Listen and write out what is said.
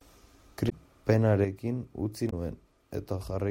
penarekin utzi nuen, eta